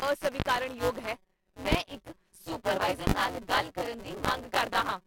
ਅਸਵੀਕਾਰਨਯੋਗ ਹੈ। ਮੈਂ ਇੱਕ ਸੁਪਰਵਾਈਜ਼ਰ ਨਾਲ ਗੱਲ ਕਰਨ ਦੀ ਮੰਗ ਕਰਦਾ ਹਾਂ!